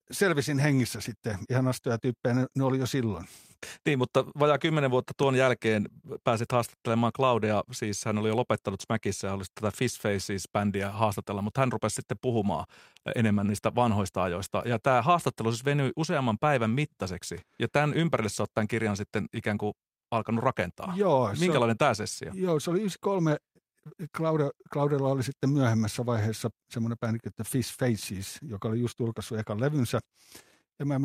selvisin hengissä sitten. Ihan astuja tyyppejä ne, ne oli jo silloin. Niin, mutta vajaa kymmenen vuotta tuon jälkeen pääsit haastattelemaan Claudia. Siis hän oli jo lopettanut Smackissa ja olisi tätä Fish Faces-bändiä haastatella, mutta hän rupesi sitten puhumaan enemmän niistä vanhoista ajoista. Ja tämä haastattelu siis venyi useamman päivän mittaiseksi. Ja tämän ympärille sä oot tämän kirjan sitten ikään kuin alkanut rakentaa. Joo, Minkälainen se, tämä sessio? Joo, se oli yksi kolme. Claude, Claudella oli sitten myöhemmässä vaiheessa semmoinen bändi, että Fish Faces, joka oli just julkaissut ekan levynsä. Ja mä